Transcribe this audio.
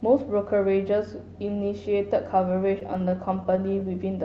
most brokerages initiated coverage on the company within the